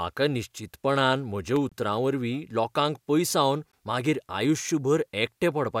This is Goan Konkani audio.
म्हाका निश्चीतपणान म्हज्या उतरांवरवीं लोकांक पयसावन मागीर आयुश्यभर एकटें पडपाचें